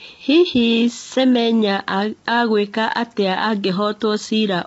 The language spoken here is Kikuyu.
Hihi Semenya agwĩka atĩa angĩhotwo cira